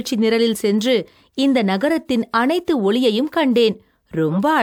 நிரலில் சென்று இந்த நகரத்தின் அனைத்து ஒளியையும் கண்டேன்.! ரொம்ப